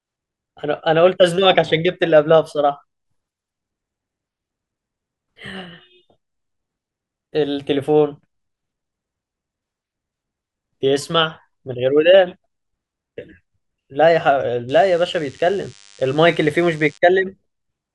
انا انا قلت ازنقك عشان جبت اللي قبلها بصراحه التليفون بيسمع من غير ودان لا يا ح... لا يا باشا بيتكلم المايك اللي فيه مش بيتكلم